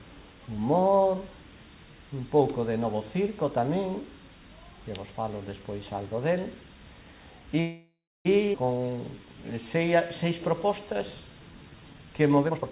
humor, un pouco de novo circo tamén, que vos falo despois algo del, e, con seis, seis propostas que movemos por